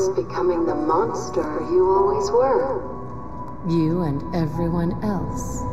becoming the monster you always were. You and everyone else